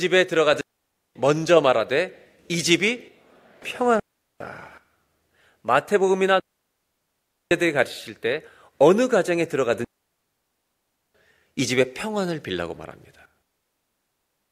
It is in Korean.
집에 들어가든지 먼저 말하되 이 집이 평안할지어다. 마태복음이나 제자들이 가르치실 때 어느 가정에 들어가든지 이 집에 평안을 빌라고 말합니다.